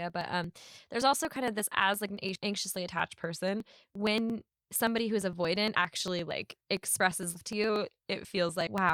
but um there's also kind of this as like an anxiously attached person when somebody who's avoidant actually like expresses to you, it feels like, wow,